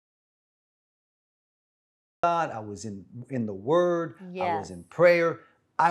God, I was in, in the Word, yes. I was in prayer, I